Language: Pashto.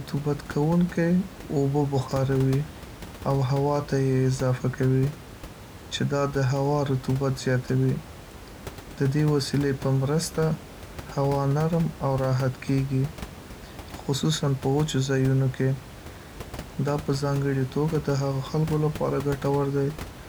رطوبت کوونکی اوبه بخاروي او هوا ته یې اضافه کوي، چې دا د هوا رطوبت زیاتوي. د دې وسیلې په مرسته، هوا نرم او راحت کیږي، خصوصاً په وچو ځایونو کې. دا په ځانګړې توګه د هغو خلکو لپاره ګټور دی